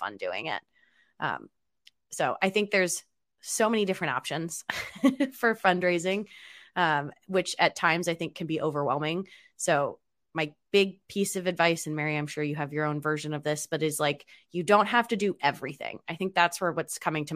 fun doing it. Um, so I think there's so many different options for fundraising, um, which at times I think can be overwhelming. So my big piece of advice and mary i'm sure you have your own version of this but is like you don't have to do everything i think that's where what's coming to